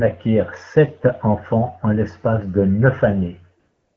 naquirent sept enfants en l'espace de neuf années.